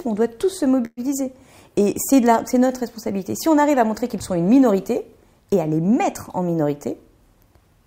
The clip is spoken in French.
on doit tous se mobiliser. Et c'est notre responsabilité. Si on arrive à montrer qu'ils sont une minorité et à les mettre en minorité,